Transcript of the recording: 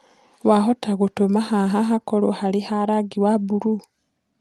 wahota gutũma haha hakorwo harĩ ha rangĩ wa burũũ